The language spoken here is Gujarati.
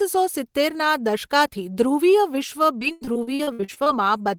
સિત્તેરના દશકાથી ધ્રુવીય વિશ્વ બિનધ્રુવીય વિશ્વમાં